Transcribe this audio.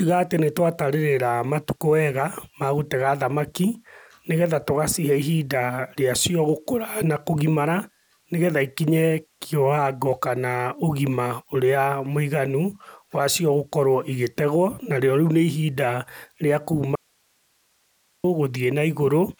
atĩ nĩtwatarĩrĩra matukũ wega, ma gũtega thamaki, nĩgetha tũgacihe ihinda rĩacio gũkũra na kũgimara, nĩgetha ikinye kĩwango kana ũgima ũrĩa mũiganu, wacio gũkorwo igĩtegũo, narĩo rĩu nĩ ihinda rĩa kuma gũthiĩ naigũrũ.